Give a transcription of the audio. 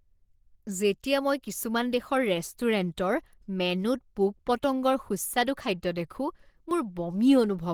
যেতিয়া মই কিছুমান দেশৰ ৰেষ্টুৰেণ্টৰ মেনুত পোক পতংগৰ সুস্বাদু খাদ্য দেখোঁ মোৰ বমি অনুভৱ